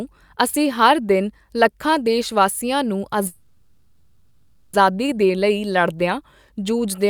ਅਸੀਂ ਹਰ ਦਿਨ ਲੱਖਾਂ ਦੇਸ਼ਵਾਸੀਆਂ ਨੂੰ ਆਜ਼ਾਦੀ ਦੇ ਲਈ ਲੜਦਿਆਂ, ਜੂਝਦਿਆਂ,